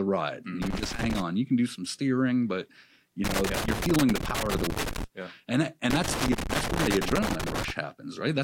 ride mm-hmm. you just hang on. You can do some steering, but you know yeah. you're feeling the power of the wave yeah. and and that's the that's when the adrenaline rush happens right